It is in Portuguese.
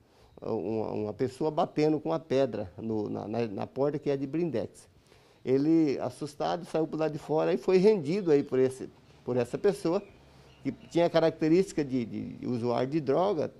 uma, uma, pessoa batendo com uma pedra no, na, na, na porta que é de Brindex ele, assustado, saiu por lá de fora e foi rendido aí por, esse, por essa pessoa, que tinha característica de, de usuário de droga,